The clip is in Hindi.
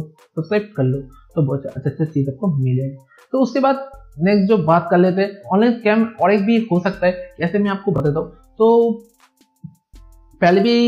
सब्सक्राइब कर लो तो बहुत अच्छा अच्छा चीज़ आपको मिलेगा तो उसके बाद नेक्स्ट जो बात कर लेते हैं ऑनलाइन स्कैम और एक भी हो सकता है ऐसे मैं आपको बताता हूँ तो पहले भी